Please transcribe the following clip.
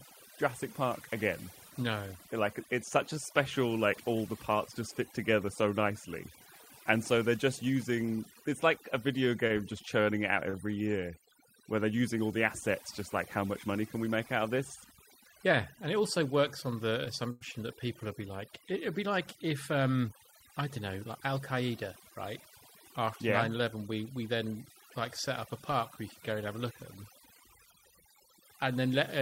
Jurassic Park again. No. Like it's such a special like all the parts just fit together so nicely. And so they're just using it's like a video game just churning it out every year where they're using all the assets just like how much money can we make out of this? Yeah, and it also works on the assumption that people would be like it'd be like if um I don't know, like Al Qaeda, right? After yeah. 9/11 we we then like set up a park we could go and have a look at them. And then let, and